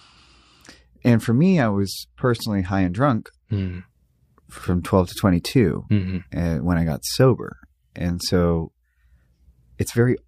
And for me, I was personally high and drunk mm. from 12 to 22 mm-hmm. uh, when I got sober. And so it's very